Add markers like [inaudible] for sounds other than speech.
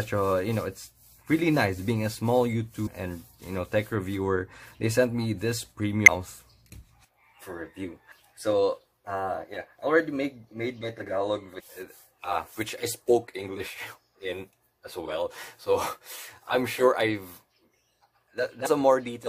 a, you know, it's really nice being a small YouTuber and, you know, tech reviewer. They sent me this premium mouse for review. So uh, yeah, I already made made my Tagalog uh, which I spoke English [laughs] in as well. So [laughs] I'm sure I've that, that a more detailed